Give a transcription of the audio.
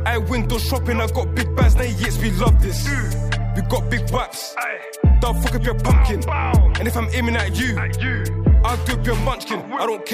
I window shopping, I got big bands, now yes, we love this. We got big waps. Don't fuck up your pumpkin. And if I'm aiming at you, I do be a munchkin. I don't care